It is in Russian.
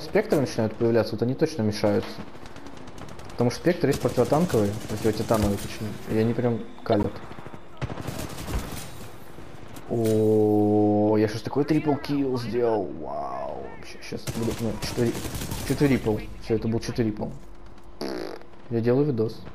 спектры начинают появляться, вот они точно мешаются. Потому что спектры есть противотанковые, противотитановый точнее, и они прям калят. О, я сейчас такой трипл килл сделал, вау. вообще Сейчас буду, ну, четверипл, все, это был четверипл. Я делаю видос.